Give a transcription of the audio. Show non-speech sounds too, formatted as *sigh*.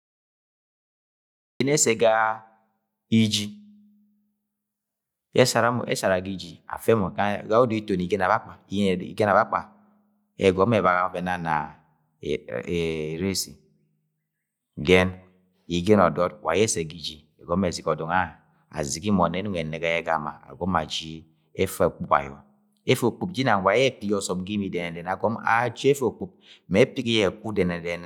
igen esse ga iji yẹ esara ga iji afe mọ gayẹ odo Itoni Igen avakpa ẹgọm mọ ẹbaga ọvẹn nang na *hesitation* eresi, than Igen ọdọd wa yẹ ẹssẹ ga iji egom mọ ezigi ọdọd nga azigi mọ nẹ ẹnọng ẹnẹgẹ yẹ ga ama agọm mọ aji effa okpup ayo. Effa okpup jinang wa aye epigi ọsọm ga imi dẹnẹnẹ-dẹnẹnẹ